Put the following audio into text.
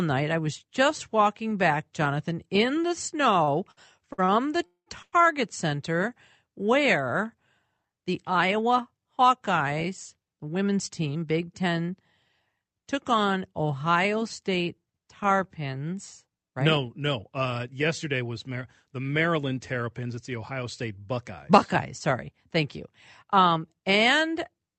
night. I was just walking back, Jonathan, in the snow from the Target Center where the Iowa Hawkeyes, the women's team, Big Ten, took on Ohio State Tarpons. Right? No, no. Uh, yesterday was Mar- the Maryland Terrapins. It's the Ohio State Buckeyes. Buckeyes, sorry. Thank you. Um, and